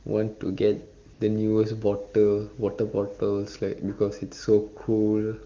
want to get the newest bottle water bottles like because it's so cool